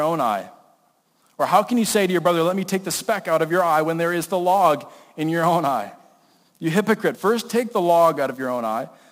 own eye? Or how can you say to your brother, Let me take the speck out of your eye when there is the log in your own eye? You hypocrite, first take the log out of your own eye,